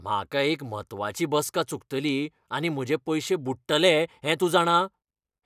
म्हाका एक म्हत्वाची बसका चुकतली आनी म्हजे पयशे बुडटले हें तूं जाणा?